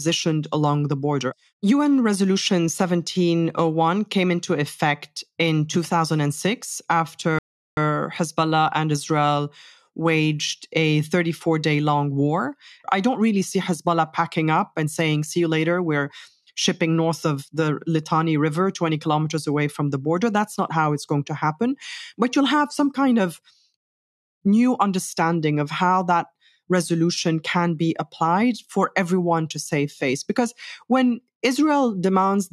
positioned along the border. UN Resolution 1701 came into effect in 2006 after Hezbollah and Israel waged a 34 day long war. I don't really see Hezbollah packing up and saying, see you later, we're shipping north of the Litani River, 20 kilometers away from the border. That's not how it's going to happen. But you'll have some kind of new understanding of how that resolution can be applied for everyone to save face. Because when Israel demands